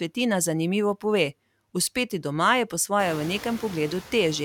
Svetina zanimivo pove: 'Uspeti doma je po svoje v nekem pogledu težje.